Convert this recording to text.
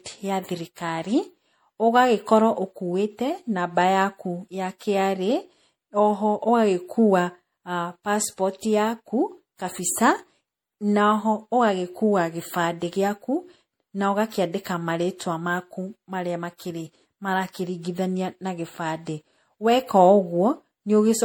ya thirikari ũgagĩkorwo ũkũutĩ namba yakũ ya KRA oho ũgagĩkũa passport yakũ kabica na oho ũgagĩkũa gĩbandĩ gĩakũ na ũgakĩandĩka marĩtwa makũ marĩa makĩrĩ marakĩringithania na gĩbande weka ũgũo nĩugĩcokaga